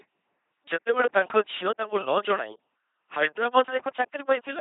ଯେତେବେଳେ ତାଙ୍କ ଝିଅ ତାଙ୍କୁ ନଜଣାଇ ହାଇଦ୍ରାବାଦରେ ଏକ ଚାକିରି ପାଇଥିଲା।